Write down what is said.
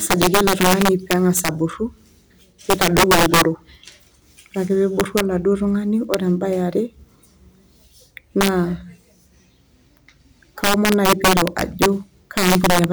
ajoki ele tungani metoboro , neitadou engoro .Ore ake peeboru oladuoo tungani ,ore embae eare ,naa kaomon naji piro ajo kangae ashu